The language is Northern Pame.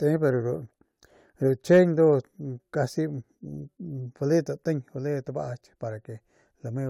te ru chjijiñ ndu casi baledat tiñ baledat abaky para ke lame